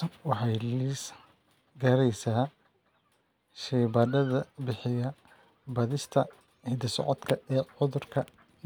waxay liis garaysaa shaybaadhada bixiya baadhista hidda-socodka ee cudurka